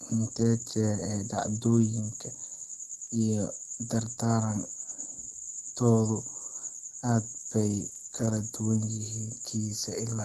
Inta jeer ee dhacdooyinka iyo darnaantoodu aad bay u kala duwan yihiin kiis ilaa